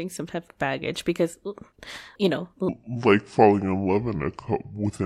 some type of baggage because, you know, like falling in love in a co- within